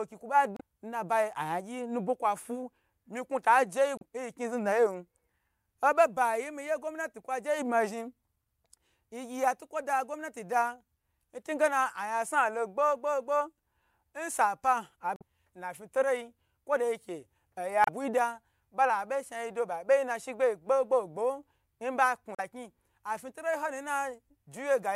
kwa ba n nabayi ayangyi nubwo kwa fu miku ta je yi nyi kni zni dna yen obo bayi miye gomnati kwa jeyi bma zhni yiyi tokwa da gomnatuda ntugena ayimsa lo gho gbo gbo nsa pa abo nna fitola yi kwo do ke oya oya buy da bala bo shagdo babe na shigbeyi gbe gbo gbo nba knu ba kni afitoloy, honuna juye gayi